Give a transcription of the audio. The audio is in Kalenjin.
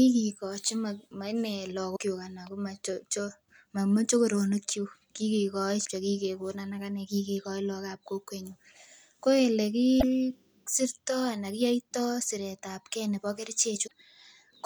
kikikochi ma inee lakok kyuk ana mamochokoronik kyuk kikekoi kikekonon akanee kikekoi look ab kokwetnyun ko elekisirtoo ana kiyoitoo siretabgee nebo kerichek